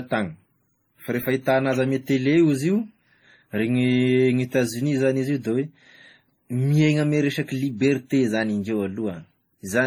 tany, fa re fahitana azy ame tele io izy io, re ny gn'Etats Unis zany izy io da miaigny ame resaky liberté zany indreo aloha,